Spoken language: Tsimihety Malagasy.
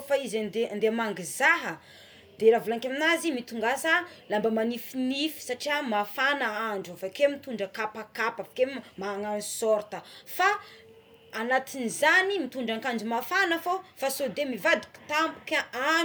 fa izy ande amangy zaha de raha volagniko aminazy de mitondrasa lamba manifinify satria mafana andro avakeo mitondra kapakapa vakeo manao sôrta fa anatigny izany mitondra ankanjo mafana fô fa sody mivadika tampoka andro